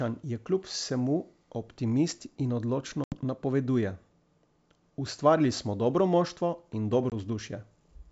je kljub vsemu optimist in odločno napoveduje: 'Ustvarili smo dobro moštvo in dobro vzdušje.